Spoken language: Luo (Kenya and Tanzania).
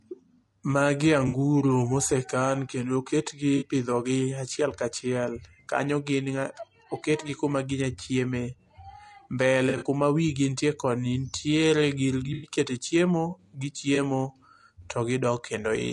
Magi anguro mosekan kendo oketgi ipidhogi achiel ka chiel. Kanyo gin ga oketgi kuma ginya chieme. Mbele kuma wigi nitie koni nitiere gi gima ikete chiemo, gichiemo to gidok kendo iye.